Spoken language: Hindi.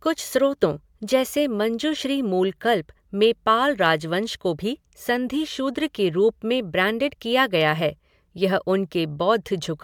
कुछ स्रोतों, जैसे मंजुश्री मूलकल्प, में पाल राजवंश को भी ''संधि शूद्र'' के रूप में ब्रैंडेड किया गया है यह उनके बौद्ध झुकाव